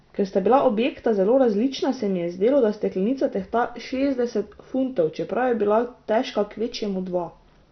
Ker sta bila objekta zelo različna, se mi je zdelo, da steklenica tehta šestdeset funtov, čeprav je bila težka kvečjemu dva.